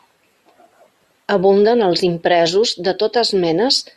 Abunden els impresos de totes menes